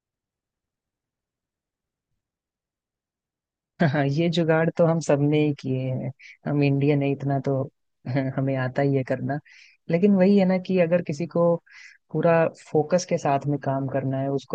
हाँ ये जुगाड़ तो हम सबने ही किए हैं हम इंडियन है इतना तो हमें आता ही है करना लेकिन वही है ना कि अगर किसी को पूरा फोकस के साथ में काम करना है उसको